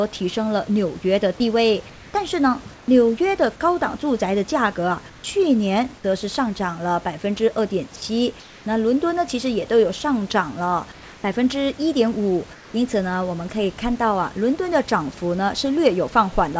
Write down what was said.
提升了纽约的地位。但是呢，纽约的高档住宅的价格啊，去年则是上涨了百分之二点七。那伦敦呢，其实也都有上涨了百分之一点五。因此呢，我们可以看到啊，伦敦的涨幅呢是略有放缓